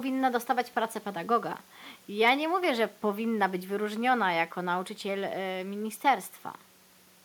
powinna dostawać pracę pedagoga. Ja nie mówię, że powinna być wyróżniona jako nauczyciel y, ministerstwa.